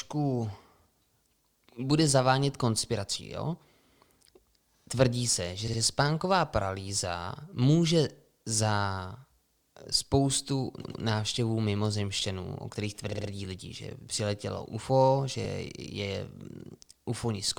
trošku... Bude zavánět konspirací, jo? Tvrdí se, že spánková paralýza může za spoustu návštěvů mimozemštěnů, o kterých tvrdí lidi, že přiletělo UFO, že je ufoni